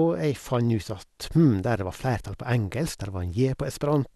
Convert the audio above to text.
Og jeg fant ut at, hm, der det var flertall på engelsk, der var en j på esperanto.